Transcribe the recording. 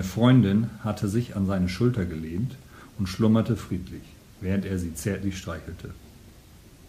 Freundin hatte sich an seine Schulter gelehnt und schlummerte friedlich, während er sie zärtlich streichelte.